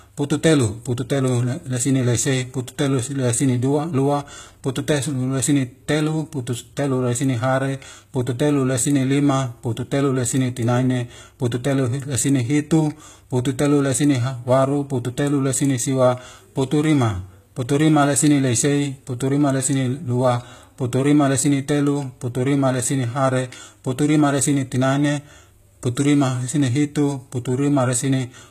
pututelu, pututelu resinelesi, pututelu resinelua, pututelu resinetelu, pututelu resinehare. pututelu resinelima, pututelu resinetinaine, pututelu resinehitu, pututelu resinesiwa, puturima, puturima lesinelesei, puturima lesinelua. puturima lesinetelu, puturima lesinehare, puturima lesinetinine, puturima lesinehitu, puturima lesinewaru,